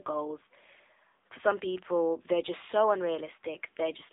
goals. For some people, they're just so unrealistic, they're just